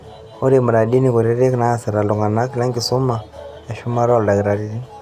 Ore mradini kutiti neasita ltung'ana lenkisuma eshumata ooldakitarini.